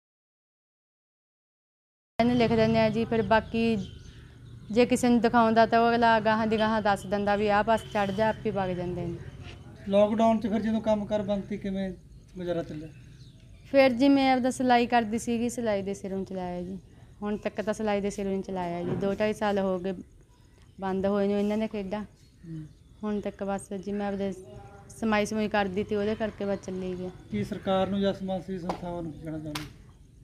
ਐਨ ਲਿਖ ਦਿੰਨੇ ਆ ਜੀ ਫਿਰ ਬਾਕੀ ਜੇ ਕਿਸੇ ਨੂੰ ਦਿਖਾਉਂਦਾ ਤਾਂ ਉਹ ਅਗਲਾ ਗਾਹਾਂ ਦੀ ਗਾਹਾਂ ਦੱਸ ਦਿੰਦਾ ਵੀ ਆਹ ਪਾਸ ਚੜ ਜਾ ਆਪੇ ਵਗ ਜਾਂਦੇ ਨੇ ਲੋਕਡਾਊਨ 'ਚ ਫਿਰ ਜਦੋਂ ਕੰਮ ਕਰ ਬੰਤੀ ਕਿਵੇਂ ਗੁਜ਼ਾਰਾ ਚੱਲਿਆ ਫਿਰ ਜੀ ਮੈਂ ਆਪਦਾ ਸਿਲਾਈ ਕਰਦੀ ਸੀਗੀ ਸਿਲਾਈ ਦੇ ਸਿਰੋਂ ਚਲਾਇਆ ਜੀ ਹੁਣ ਤੱਕ ਤਾਂ ਸਲਾਈ ਦੇ ਚ ਚਲਾਇਆ ਜੀ 2.5 ਸਾਲ ਹੋ ਗਏ ਬੰਦ ਹੋਏ ਨੂੰ ਇਹਨਾਂ ਨੇ ਖੇਡਾਂ ਹੁਣ ਤੱਕ ਬਸ ਜੀ ਮੈਂ ਆਪਦੇ ਸਮਾਈ ਸਮਾਈ ਕਰਦੀ ਤੇ ਉਹਦੇ ਕਰਕੇ ਬਸ ਚੱਲੀ ਗਿਆ ਕੀ ਸਰਕਾਰ ਨੂੰ ਜਾਂ ਸਮਾਜਿਕ ਸੰਸਥਾਵਾਂ ਨੂੰ ਕਹਿਣਾ ਚਾਹੁੰਦੇ